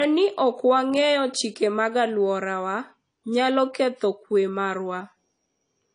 ni ok wang'eyo chike mag alworawa, nyalo ketho kuwe marwa.